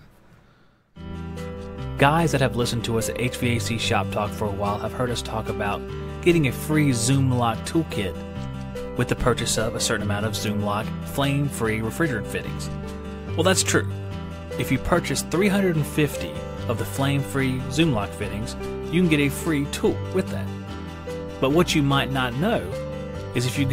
Guys that have listened to us at HVAC Shop Talk for a while have heard us talk about getting a free Zoom Lock toolkit with the purchase of a certain amount of Zoom Lock flame free refrigerant fittings. Well, that's true. If you purchase 350 of the flame free Zoom Lock fittings, you can get a free tool with that. But what you might not know is if you